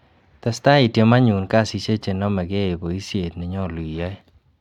Testa itiem anyun kasisiek che nome key boisiet nenyolu iyoe.